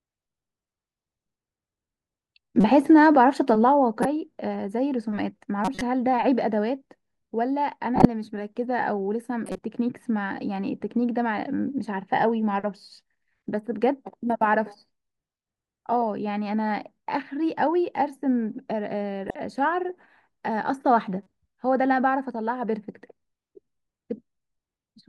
بحيث ان انا ما بعرفش اطلعه واقعي آه، زي الرسومات معرفش هل ده عيب ادوات ولا انا اللي مش مركزه او لسه م- التكنيكس مع يعني التكنيك ده مع مش عارفه قوي معرفش بس بجد ما بعرفش اه يعني انا اخري قوي ارسم ر- آه، ر- شعر آه، قصه واحده هو ده اللي انا بعرف اطلعها بيرفكت مش